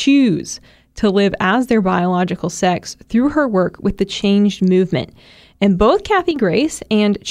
choose to live as their biological sex through her work with the Changed Movement. And both Kathy Grace and